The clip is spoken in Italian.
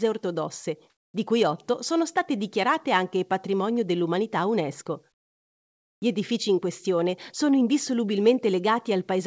ortodosse, di cui 8 sono state dichiarate anche patrimonio dell'umanità UNESCO. Gli edifici in questione sono indissolubilmente legati al